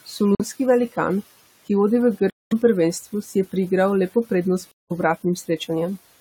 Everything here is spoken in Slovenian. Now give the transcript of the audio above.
Solunski velikan, ki vodi v grškem prvenstvu, si je priigral lepo prednost povratnim srečanjem.